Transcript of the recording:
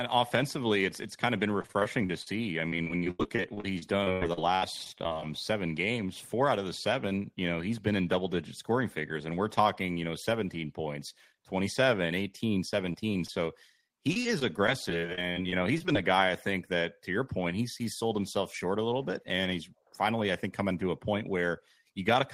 uh, offensively. It's it's kind of been refreshing to see. I mean, when you look at what he's done over the last um, seven games, four out of the seven, you know, he's been in double digit scoring figures, and we're talking, you know, 17 points, 27, 18, 17. So he is aggressive, and you know, he's been a guy. I think that to your point, he's he's sold himself short a little bit, and he's finally, I think, coming to a point where you got to come